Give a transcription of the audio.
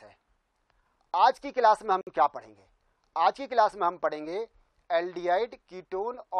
है आज की क्लास में हम क्या पढ़ेंगे आज की क्लास में हम पढ़ेंगे एल्डिहाइड कीटोन